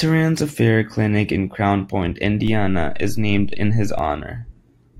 Affairs clinic in Crown Point, Indiana, is named in his honor.